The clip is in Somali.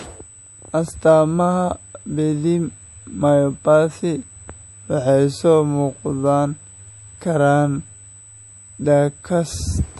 Astaamaha Bethlem myopathy waxay soo muuqan karaan da' kasta.